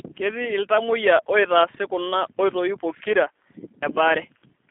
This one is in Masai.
Ketii iltamoyia oitaasi kuna oitoi pokita e baare.